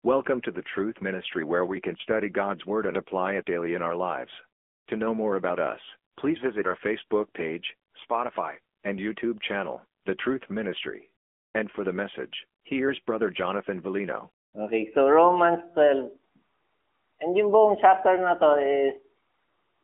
Welcome to the Truth Ministry where we can study God's Word and apply it daily in our lives. To know more about us, please visit our Facebook page, Spotify, and YouTube channel, The Truth Ministry. And for the message, here's Brother Jonathan Valino. Okay, so Romans 12. And yung buong chapter na to is